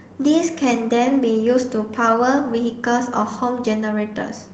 this can then be used to power vehicles or home generators